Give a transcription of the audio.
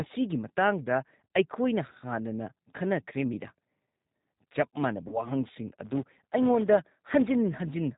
ꯃꯁꯤꯒꯤ ꯃꯇꯥꯡꯗ ꯑꯩꯈꯣꯏꯅ ꯍꯥꯟꯅꯅ ꯈꯟꯅꯈ꯭ꯔꯦ ꯃꯤꯔꯥ! ꯆꯞ ꯃꯥꯟꯅꯕ ꯋꯥꯍꯪꯁꯤꯡ ꯑꯗꯨ ꯑꯩꯉꯣꯟꯗ ꯍꯟꯖꯤꯟ-ꯍꯟꯖꯤꯟ